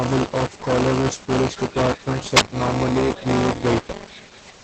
Noble of the Corvallis Police Department said, "Normally, we would wait.